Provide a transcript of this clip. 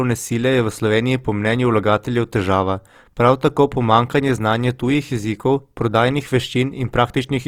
sile je v Sloveniji po mnenju vlagateljev težava, prav tako pomanjkanje znanje tujih jezikov, prodajnih veščin in praktičnih